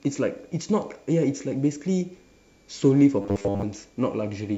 it's like it's not ya it's like basically solely for performance not luxury